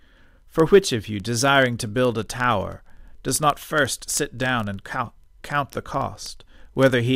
For which of you, desiring to build a tower, does not first sit down and count, the cost, whether he